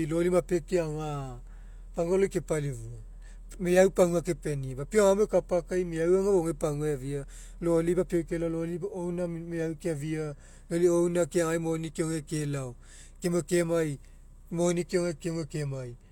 loli mape keaga pagua aloi kepalifua. Meau pagua kepenia papiau agaomo ekapa kai meau aga fofougai pagua eafia loli papiau kelao loli owner meau keafia loli owner keagai moni keoge kelao kenue kemai moni keoge kemue ke ai